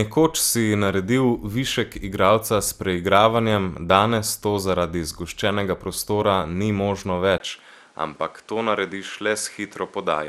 Nekoč si naredil višek igralca s preigravanjem, danes to zaradi zgoščenega prostora ni možno več, ampak to narediš le s hitro podajo.